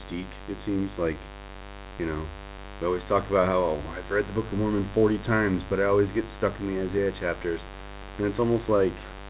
mystique. It seems like, you know, we always talk about how oh, I've read the Book of Mormon forty times, but I always get stuck in the Isaiah chapters, and it's almost like